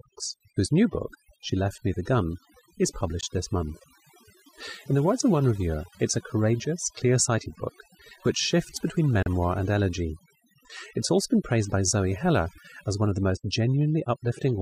Brockes, whose new book, She Left Me the Gun, is published this month. In the words of one reviewer, it's a courageous, clear sighted book which shifts between memoir and elegy. It's also been praised by Zoe Heller as one of the most genuinely uplifting